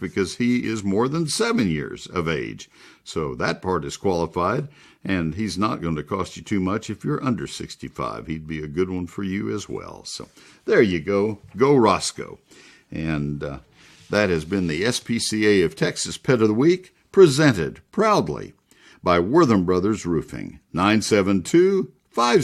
because he is more than seven years of age. So that part is qualified, and he's not going to cost you too much if you're under 65. He'd be a good one for you as well. So there you go. Go Roscoe. And uh, that has been the SPCA of Texas Pet of the Week, presented proudly by Wortham Brothers Roofing, 972